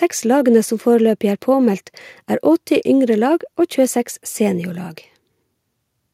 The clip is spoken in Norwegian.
lagene som foreløpig er påmeldt, er 80 yngre lag og 26 seniorlag.